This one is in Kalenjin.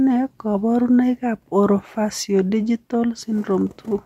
nee koborunoikab Orofaciodigital syndrome 2?